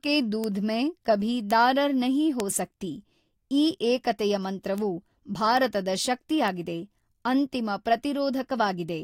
K ದೂಧ್ ಮೈನ್ ಕಭಿ ದಾರರ್ ನಹಿ ಹೋ ಸಕ್ತಿ ಈ ಏಕತೆಯ ಮಂತ್ರವು ಭಾರತದ ಶಕ್ತಿಯಾಗಿದೆ, ಅಂತಿಮ ಪ್ರತಿರೋಧಕವಾಗಿದೆ.